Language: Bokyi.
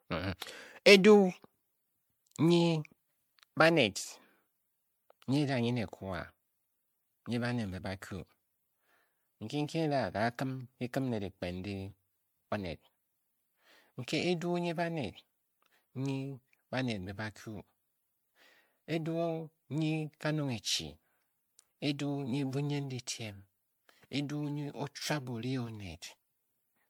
Adu nye ba'nel nye ka nyele kuar nya ba'nel mbe ba que inki nke la ke Kem le le pkem undi o'nel nte adu inye ba nel inye ba'nel mbe ba que a due nye ka Nur echi a du nye bo yen letem a'du nye otuab o'le o'nel